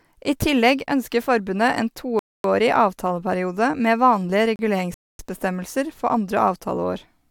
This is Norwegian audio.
I tillegg ønsker forbundet en toårig avtaleperiode med vanlige reguleringsbestemmelser for andre avtaleår.